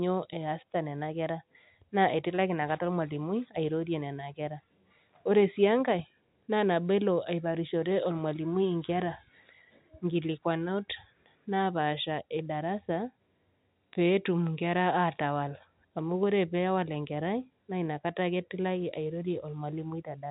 kainyioo easita nena kera , naa etilaki inakata ormwalimui airorie nena kera . Ore siienkae naa naboelo aiparishore ormwalimui inkera inkilikwanot napasha edarasa petum inkera atawal amu ore pewal enkerai naa inakata ake etilaki ormwalimui